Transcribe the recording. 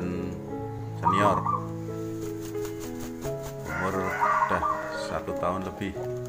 senior umur udah satu tahun lebih